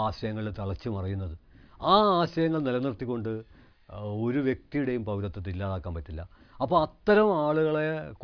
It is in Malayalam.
ആശയങ്ങളിൽ തളച്ചു മറിയുന്നത് ആ ആശയങ്ങൾ നിലനിർത്തിക്കൊണ്ട് ഒരു വ്യക്തിയുടെയും പൗരത്വത്തെ ഇല്ലാതാക്കാൻ പറ്റില്ല അപ്പോൾ അത്തരം ആളുകളെ